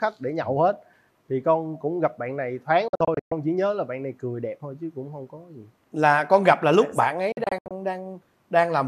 khách để nhậu hết thì con cũng gặp bạn này thoáng mà thôi thì con chỉ nhớ là bạn này cười đẹp thôi chứ cũng không có gì là con gặp là lúc bạn ấy đang đang đang làm